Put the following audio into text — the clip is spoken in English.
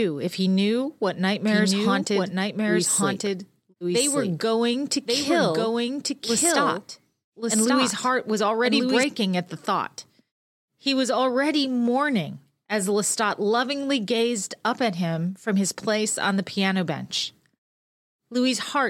do if he knew what nightmares haunted Louis's sleep. They were going to kill Lestat, and Louis's heart was already breaking at the thought. He was already mourning as Lestat lovingly gazed up at him from his place on the piano bench. Louis's heart